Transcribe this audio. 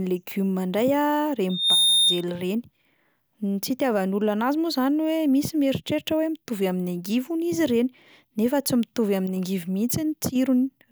ny legioma indray a reny baranjely reny, ny tsy itiavan'ny olona anazy moa zany hoe misy mieritreritra hoe mitovy amin'ny angivy hono izy ireny, nefa tsy mitovy amin'ny angivy mihitsy ny tsirony,